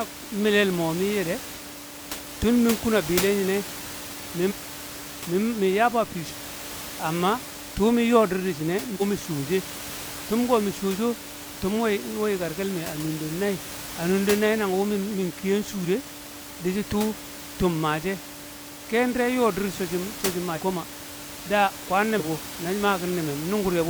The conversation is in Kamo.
milel mo min ye de, tun min kun a bile̱ nyin e mim mi- min yaa bu a fi amma tu min yo̱ di̱r di shi̱ e̱, mi shuwo̱ she tu̱m ko mi shuwo sho̱ tum we- we yikar kelme a nunde nai, a nunde nai nang wu̱ min kiye nshu de di shi tu̱u̱ tum maa she ken dire yoo dir so shiso shi maa koma da, kwaan ne bu na maa kin neme nnu̱ngu̱r ye bu